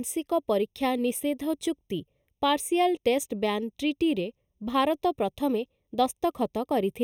ଆଂଶିକ ପରୀକ୍ଷା ନିଷେଧ ଚୁକ୍ତି 'ପାର୍ଶିଆଲ୍ ଟେଷ୍ଟ ବ୍ୟାନ୍‌ ଟ୍ରିଟି' ରେ ଭାରତ ପ୍ରଥମେ ଦସ୍ତଖତ କରିଥିଲା